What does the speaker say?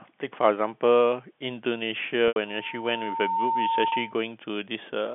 take for example Indonesia when we actually went with a group who is actually going to this uh